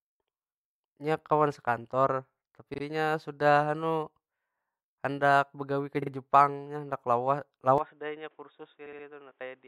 nya kawan sekantor. Tapi nya sudah handak begawi ke jepang. Nya handak lawas dah inya kursus kaytu nah, kaya di